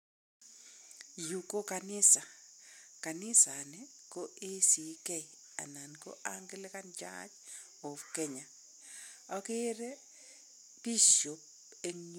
Yu ko kanisa. Kanisani ko ACK anan ko Anglican Church of Kenya. Ogere Bishop eng